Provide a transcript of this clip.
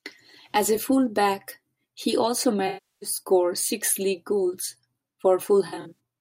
As a full back he also managed score six League goals for Fulham.